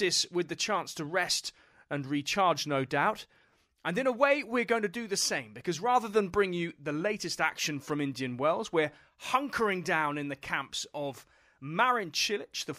with the chance to rest and recharge, no doubt. And in a way, we're going to do the same because rather than bring you the latest action from Indian Wells, we're hunkering down in the camps of Marin Cilic, the